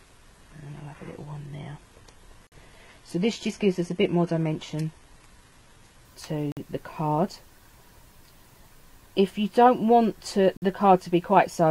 And I'll have a little one there. So this just gives us a bit more dimension to the card. If you don't want to, the card to be quite so